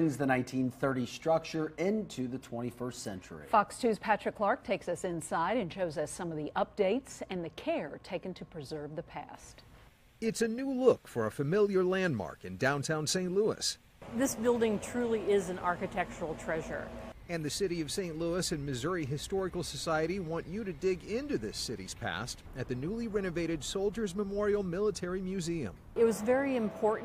the 1930 structure into the 21st century. Fox 2's Patrick Clark takes us inside and shows us some of the updates and the care taken to preserve the past. It's a new look for a familiar landmark in downtown St. Louis. This building truly is an architectural treasure and the City of St. Louis and Missouri Historical Society want you to dig into this city's past at the newly renovated Soldiers Memorial Military Museum. It was very important